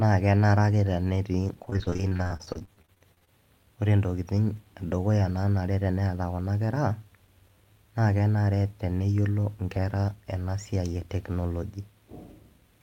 naa kenare ake tenetii inkoitoii naasuj. Ore ntokiting edukuya nanare teneeta kuna kera, naa kenare teneyiolo inkera enasiai e technology.